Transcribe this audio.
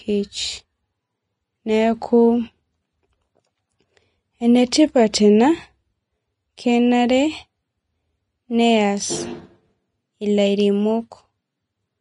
Neaku enetipat ena kenare neas ilairemok